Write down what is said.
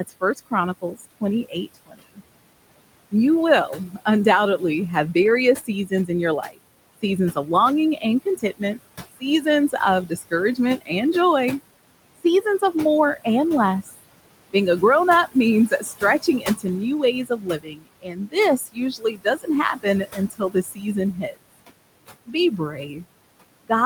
That's First Chronicles 28 20. You will undoubtedly have various seasons in your life seasons of longing and contentment, seasons of discouragement and joy, seasons of more and less being a grown up means stretching into new ways of living, and this usually doesn't happen until the season hits. Be brave. God